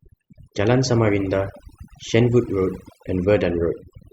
Jalan Samarinda Shenvood Road and Verdun Road